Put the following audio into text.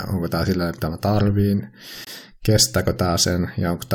onko tämä sillä, mitä mä tarviin, kestääkö tämä sen ja onko tämä